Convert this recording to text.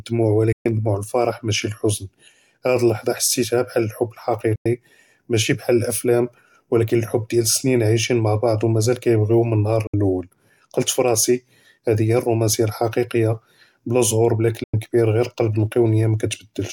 בְּדֻמוּעַ וְלָקִין דֻמוּעַ אֶלְפַרַח מְשִי אֶלְחֻזְן הַד לַחְצָה חַסִיתְהָ בְּחַל אַל-חֻבּ אֶל-חַקִיקִי מְשִי בְּחַל אֶלְאַפְלַאם וְלָקִין אַל-חֻבּ דְיַאל סְנִין עַיִשִין מַעַ בְּעַض וּמְזַאל קַיִבְּגִיוּ מִן אֶל-נְּהַאר אֶל-לוּל קַלְת פִי רַאסִי הַד הִיָא אֶלְרוֹמַנְסִיָה אֶל-חַקִיקִיָה בְּלָא זְהוּר בְּלָא קְלָאם קְבִּיר גִ'ר לֵבּ מַקַּיְדְּבֵּלש.